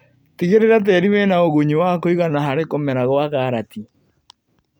Tigĩrĩra tĩri wĩna ũgunyu wa kũigana harĩ kũmera gwa karati.